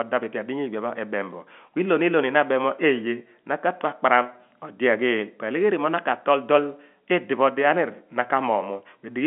odaphan ipe adiyah ligbiapho egbee bo kuiloni iloni na abem mo eiyeh mo odi agheeli po alegheri mo naka tool dool di aniir na ka moogh muun edighi